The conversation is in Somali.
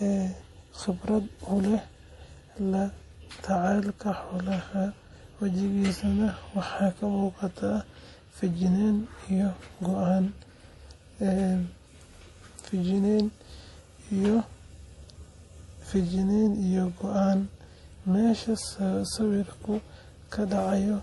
khibrad u leh la tacaalida xoolaha, wajigiisana waxaa ka muuqda feejignaan iyo go’aan. Meesha sawirku ka dhacay